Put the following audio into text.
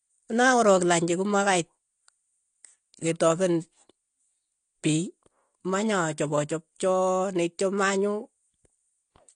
konekakorok lanchi komakait ketopon piiy, manyachopn achop choo netya komanyoo.